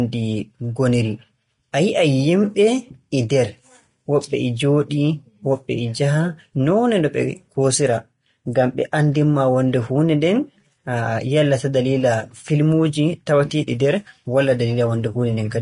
ɗi ngoniri. A yi'ay yimɓe e nder woɓɓe njooɗii woɓɓe e njaha, noone no ɓe koosiraa. Ngam ɓe anndin ma wonnde huunde nden, yalla ta daliila filmuuki taweteeɗi nder walla ta daliila wonnde huunde nden kadi